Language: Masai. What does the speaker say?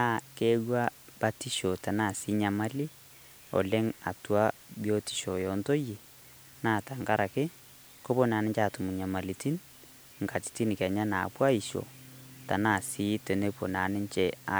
naa keyewaa batisho tana sii nyamali oleng atua biotisho ontoyei naa tang'araki kopoo naa ninchee atum nyamalitin nkatitin kenya naapoo aishoo tana sii nepoo naa ninchee